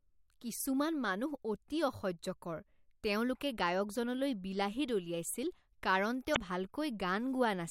কিছুমান মানুহ অতি অসহ্যকৰ। তেওঁলোকে গায়কজনলৈ বিলাহী দলিয়াইছিল কাৰণ ভালকৈ গান গোৱা